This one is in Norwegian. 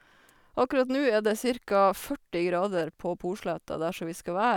Akkurat nå er det cirka førti grader på Posletta der som vi skal være.